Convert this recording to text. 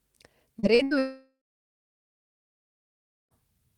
Naredil